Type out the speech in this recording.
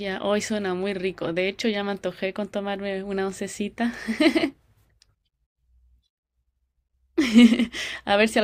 ya, hoy suena muy rico. De hecho, ya me antojé con tomarme una oncecita. A ver si